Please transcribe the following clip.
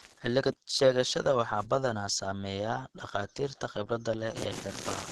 Cilad-sheegashada waxaa badanaa sameeya dhakhaatiirta khibrada leh ee neerfaha.